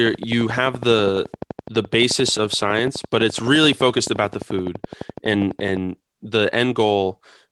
you have the the basis of science, but it's really focused about the food and and the end goal